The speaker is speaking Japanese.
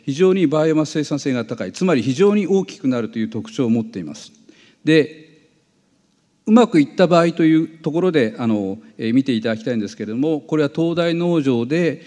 非常にバイオマス生産性が高いつまり非常に大きくなるという特徴を持っています。でうまくいった場合というところであの、えー、見ていただきたいんですけれどもこれは東大農場で、